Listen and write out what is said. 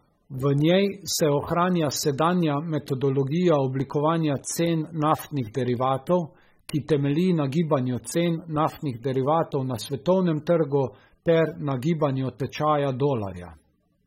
V njej se ohranja sedanja metodologija oblikovanja cen naftnih derivatov, ki temelji na gibanju cen naftnih derivatov na svetovnem trgu ter na gibanju tečaja dolarja.